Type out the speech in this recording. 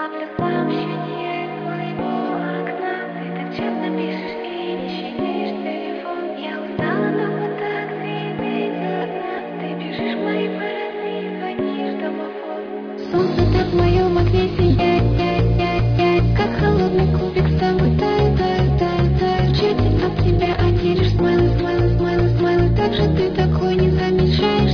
Ловлю сообщение из своего окна Ты так часто пишешь и не телефон Я устала дома так сидеть одна Ты бежишь мои парадны звонишь домофон Солнце так в моем окне сияет Как холодный кубик с тобой таю, таю, таю, таю В чате от лишь смайлы, смайлы, смайлы, смайлы Как же ты такой не замечаешь,